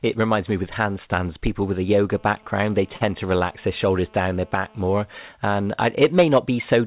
it reminds me with handstands, people with a yoga background, they tend to relax their shoulders down their back more. And I, it may not be so